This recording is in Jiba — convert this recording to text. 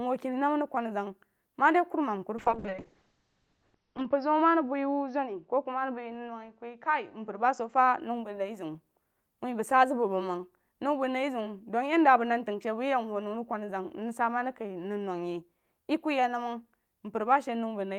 məng wuh keni nama rig kun a zang ma di kurumam ku rig fang dori mpər zeun ma rig bəi wuh zuni ko ku ma rig bəi nəng nuh ku yeh kai mpər basa feh nou bəng nai zeun wuh bəng sa zang bu bəng məng nou bəng nai zeun dəng yen da a bəng nan tang bu yeh mwuh nou rig kun nzang rig sah madi kai ri nuh yi ye ku yəng nəng məng mpər ba she nou bang nai